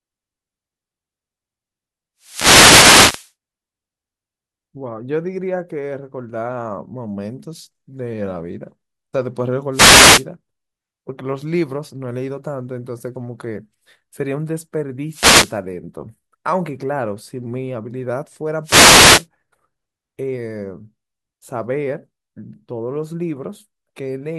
Wow, yo diría que recordar momentos de la vida. O sea, después recordar mi vida. Porque los libros no he leído tanto, entonces como que sería un desperdicio de talento. Aunque claro, si mi habilidad fuera poder eh, saber todos los libros que he